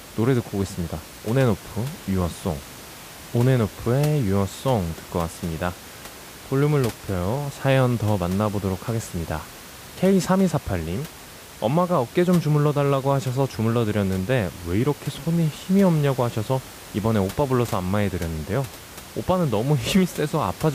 노래 듣고 오겠습니다. 온앤오프 유어송 온앤오프의 유어송 듣고 왔습니다. 볼륨을 높여요. 사연 더 만나보도록 하겠습니다. K3248님 엄마가 어깨 좀 주물러 달라고 하셔서 주물러 드렸는데 왜 이렇게 손이 힘이 없냐고 하셔서 이번에 오빠 불러서 안마해 드렸는데요. 오빠는 너무 힘이 세서 아파